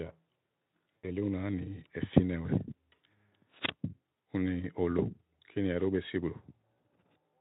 elí ú nàáa nì èfínɛwɛ úni òlò úni ɛɖí ówó be si blù.